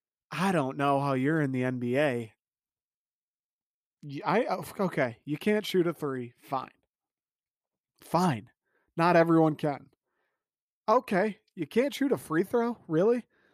I don't know how you're in the NBA I oh, okay, you can't shoot a three. Fine. Fine. Not everyone can. Okay, you can't shoot a free throw? Really?